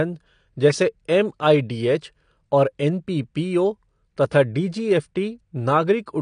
जैसे एमआईडीएच और एनपीपीओ तथा डीजीएफ़टी नागरिक